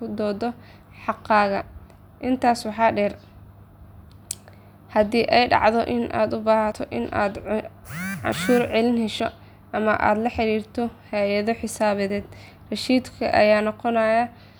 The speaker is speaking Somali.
ku doodo xaqaaga. Intaas waxaa sii dheer, haddii ay dhacdo in aad u baahato in aad canshuur celin hesho ama aad la xiriirto hay’ado xisaabeed, rasiidhka ayaa noqonaya